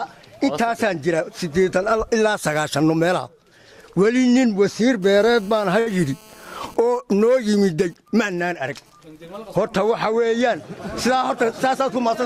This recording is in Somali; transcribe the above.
intaasaan jira siddeean sagaashanno meelaha weli nin wasiir beereed baan ha yidhi oo noo yimiday maanaan arag horta waxa weeyaan sidaa ku